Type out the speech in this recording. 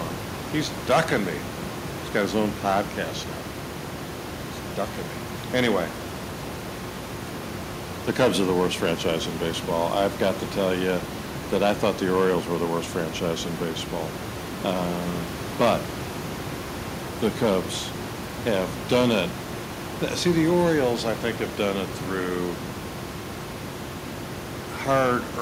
He's ducking me. He's got his own podcast now. He's ducking me. Anyway, the Cubs are the worst franchise in baseball. I've got to tell you that I thought the Orioles were the worst franchise in baseball. Um, but the Cubs have done it. See, the Orioles, I think, have done it through hard